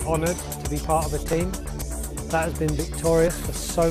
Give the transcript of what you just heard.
honoured to be part of a team that has been victorious for so